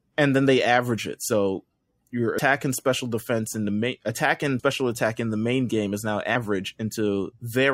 and then they average it. So your attack and special defense in the main attack and special attack in the main game is now average into their